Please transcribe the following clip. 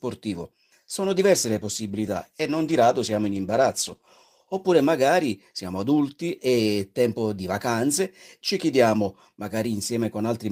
sportivo? Sono diverse le possibilità e non di rado siamo in imbarazzo Oppure magari siamo adulti e tempo di vacanze, ci chiediamo, magari insieme con altri